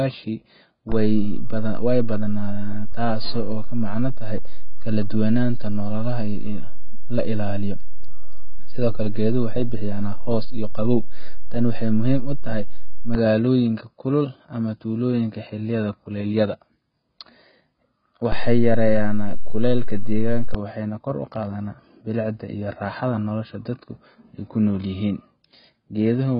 way badbaadaan, taasoo la macno ah in kala duwanaanta noolaha la ilaaliyo. Sidoo kale, geeduhu waxay bixiyaan hoos iyo qabow tani waxay muhiim u tahay magaalooyinka kulul ama tuulooyinka xilliyada kulaylaha. Waxay yareeyaan kuleylka deegaanka, waxayna kor u qaadaan bilicda iyo raaxada nolosha dadku ku noolyihiin. Geedaha